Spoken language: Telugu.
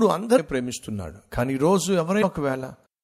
అందరినీ ప్రేమిస్తున్నాడు కానీ ఈరోజు ఎవరైనా ఒకవేళ